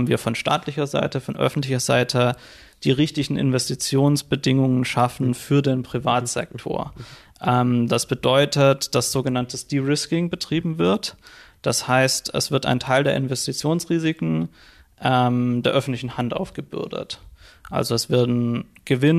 wir von staatlicher Seite, von öffentlicher Seite die richtigen Investitionsbedingungen schaffen für den Privatsektor. Ähm, das bedeutet, dass sogenanntes De-Risking betrieben wird. Das heißt, es wird ein Teil der Investitionsrisiken ähm, der öffentlichen Hand aufgebürdet. Also es werden Gewinne